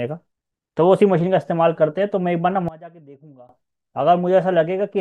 का तो वो उसी मशीन का इस्तेमाल करते हैं तो मैं एक बार ना वहाँ जाके देखूंगा अगर मुझे ऐसा लगेगा कि